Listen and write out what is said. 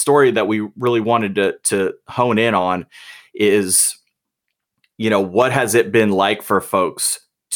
story that we really wanted to to hone in on is you know, what has it been like for folks